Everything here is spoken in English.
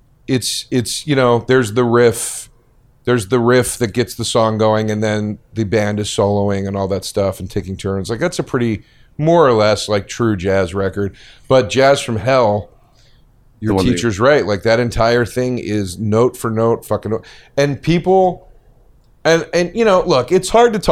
It's it's you know there's the riff, there's the riff that gets the song going, and then the band is soloing and all that stuff and taking turns. Like that's a pretty more or less like true jazz record. But Jazz from Hell, your teacher's right. Like that entire thing is note for note, fucking, note. and people, and and you know, look, it's hard to